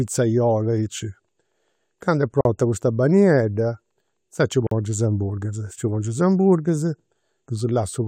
pizzaiola, aici. Candu est pronta custa bagniedda inzaras nci pongiu is hamburgher. Nci pongiu is hamburghers, ddus lassu